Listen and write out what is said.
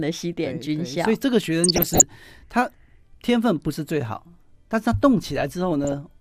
的西点军校。所以这个学生就是他天分不是最好，但是他动起来之后呢，